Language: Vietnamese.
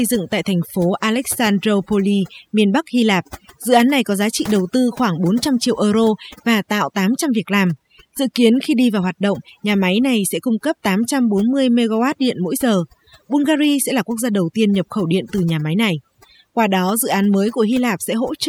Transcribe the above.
dựng tại thành phố Alexandroupoli, miền Bắc Hy Lạp. Dự án này có giá trị đầu tư khoảng 400 triệu euro và tạo 800 việc làm. Dự kiến khi đi vào hoạt động, nhà máy này sẽ cung cấp 840 MW điện mỗi giờ. Bulgaria sẽ là quốc gia đầu tiên nhập khẩu điện từ nhà máy này. Qua đó, dự án mới của Hy Lạp sẽ hỗ